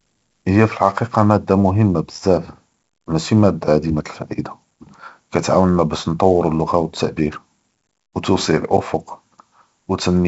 היא פאלחקיקה מאדה מוהימה בזאף, מאשי מאדה עדימה אלפאאידה, כתעאונא באש נתטוורו אללועה ו אלתעביר, ו תואצול אלאפק, ו תנת’מיה